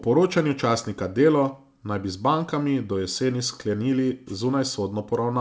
poročanju časnika Delo naj bi z bankami do jeseni sklenili zunajsodno